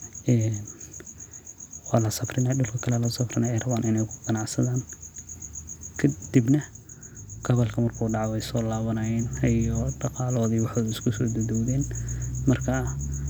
een walsafraya dulka kale aya losafraya y rawaan inay kuganacsadn, kadibnah gabalku marku doco qay solawanayaan, iyago daqalahodi iyo waxodi iskusodubdubten, marka